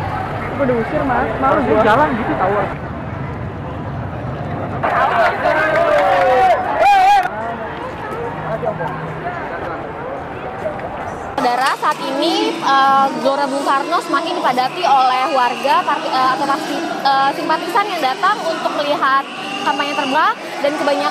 Udah usir mas, malu jalan gitu tawar. ini uh, Gelora Bung Karno semakin dipadati oleh warga parti, uh, atau uh, simpatisan yang datang untuk melihat kampanye terbuka dan kebanyakan